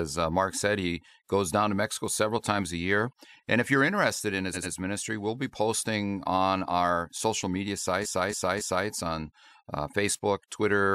uh, Mark mm-hmm. said, he goes down to Mexico several times a year. And if you're interested in his ministry, we'll be posting on our social media sites on uh, Facebook, Twitter,